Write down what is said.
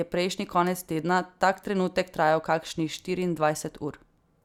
je prejšnji konec tedna tak trenutek trajal kakšnih štiriindvajset ur.